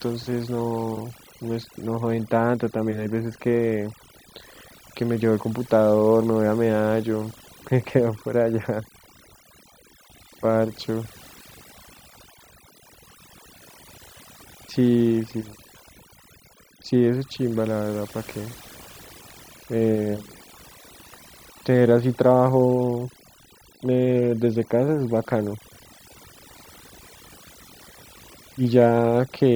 entonces no, no es, no joden tanto. También hay veces que, que me llevo el computador, me voy a Medallo, me quedo por allá, parcho. Sí, sí, sí, eso es chimba, la verdad, ¿para qué? Eh, tener así trabajo eh, desde casa es bacano. Y ya que